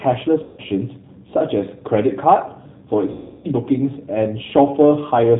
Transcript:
cashless options such as credit card for its bookings and chauffeur hire